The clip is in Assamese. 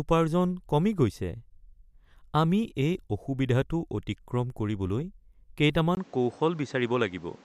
উপাৰ্জন কমি গৈছে! আমি এই অসুবিধাটো অতিক্ৰম কৰিবলৈ কেইটামান কৌশল বিচাৰিব লাগিব।